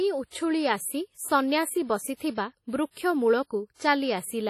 ଉଛୁଳି ଆସି, ସନ୍ୟାସୀ ବସିଥିବା ବୃକ୍ଷମୂଳକୁ ଚାଲିଆସିଲା